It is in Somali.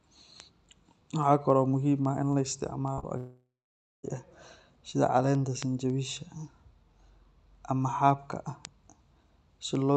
waxaa kalo muhiim ah in laisticmalo ah sitha calenta sanjawisha ama xabka si lo